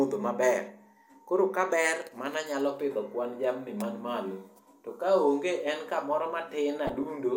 modho maber. Koro kabermano anyalo pidho kwan jamni manimalo. To ka onge, en kamoro matin adundo